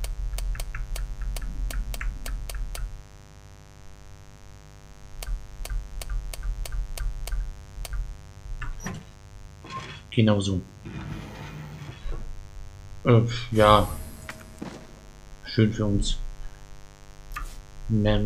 Genau so. Äh, ja. Schön für uns. Mehr